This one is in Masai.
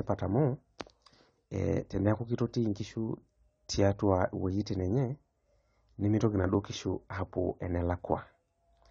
enetipat amu e teniaku kitoti nkishu tiatua wuejitin enye nimitoki apuo enalakwa